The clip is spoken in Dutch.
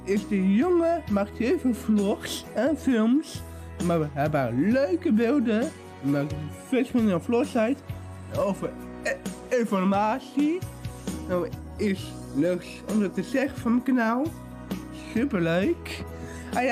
is de jongen, maakt heel veel vlogs en films. Maar we hebben leuke beelden. Met van en Vlogsite. Over e- informatie. Nou, is leuk om dat te zeggen van mijn kanaal. Superleuk. Ah